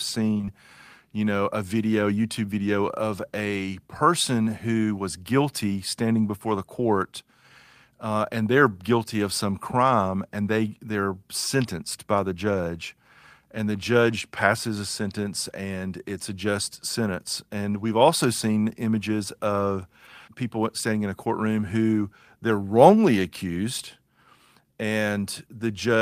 seen, you know, a video, YouTube video of a person who was guilty standing before the court. Uh, and they're guilty of some crime, and they they're sentenced by the judge, and the judge passes a sentence, and it's a just sentence. And we've also seen images of people standing in a courtroom who they're wrongly accused, and the judge